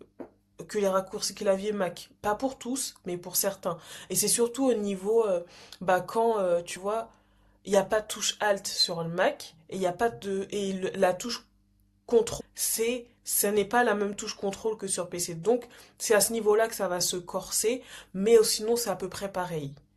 que les raccourcis clavier Mac. Pas pour tous, mais pour certains. Et c'est surtout au niveau euh, bah, quand euh, tu vois, il n'y a pas de touche Alt sur le Mac et il y a pas de et le- la touche contrôle, c'est ce n'est pas la même touche contrôle que sur PC. Donc, c'est à ce niveau-là que ça va se corser, mais sinon, c'est à peu près pareil.